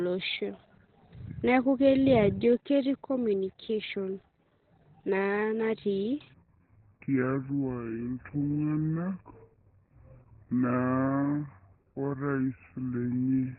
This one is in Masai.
olosho neaku kelio ajo ketii communication na natii tiatua ltunganak na orais lenye